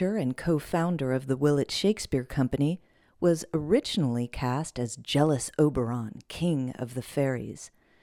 and co founder of the Willett Shakespeare Company, was originally cast as jealous Oberon, king of the fairies.